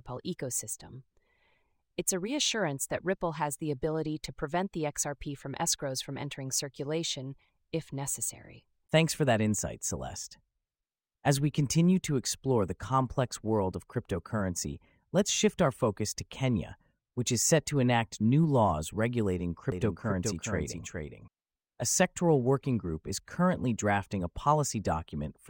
ecosystem. It's a reassurance that Ripple has the ability to prevent the XRP from escrows from entering circulation if necessary. Thanks for that insight, Celeste. As we continue to explore the complex world of cryptocurrency, let's shift our focus to Kenya, which is set to enact new laws regulating cryptocurrency trading. A sectoral working group is currently drafting a policy document for